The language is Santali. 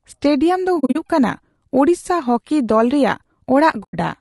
ᱥᱴᱮᱰᱤᱭᱟᱢ ᱫᱚ ᱦᱚᱭᱩᱜ ᱠᱟᱱᱟ ᱳᱲᱤᱥᱥᱟ ᱦᱚᱠᱤ ᱫᱚᱞ ᱨᱮᱭᱟᱜ ᱚᱲᱟᱜ ᱜᱚᱰᱟ ᱾